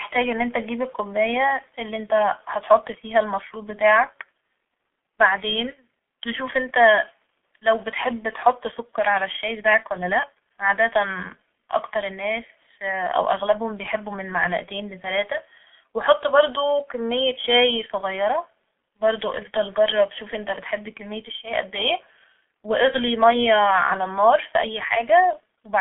محتاج إن إنت تجيب الكوباية اللي إنت هتحط فيها المشروب بتاعك ، بعدين تشوف إنت لو بتحب تحط سكر على الشاي بتاعك ولا لأ ، عادة أكتر الناس أو أغلبهم بيحبوا من معلقتين لتلاتة وحط برضه كمية شاي صغيرة ، برضه افضل جرب شوف انت بتحب كمية الشاي قد ايه ، واغلي مية على النار ف أي حاجة